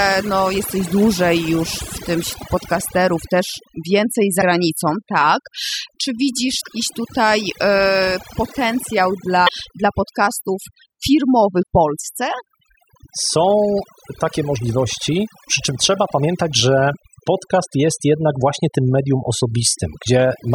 no, jesteś dłużej już w tym środowisku podcasterów, też więcej za granicą, tak? Czy widzisz jakiś tutaj y, potencjał dla, dla podcastów firmowych w Polsce? Są takie możliwości, przy czym trzeba pamiętać, że podcast jest jednak właśnie tym medium osobistym, gdzie